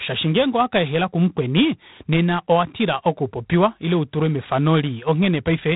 shashi ngenge owaka ehela kumukweni nena owatila okupopiwa ile utulwe mefano lii onghene paife